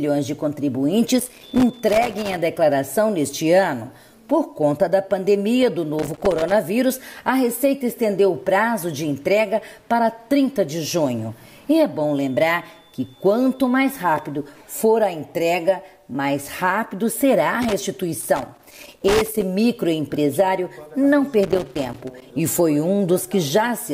milhões de contribuintes entreguem a declaração neste ano. Por conta da pandemia do novo coronavírus, a Receita estendeu o prazo de entrega para 30 de junho. E é bom lembrar que quanto mais rápido for a entrega, mais rápido será a restituição. Esse microempresário não perdeu tempo e foi um dos que já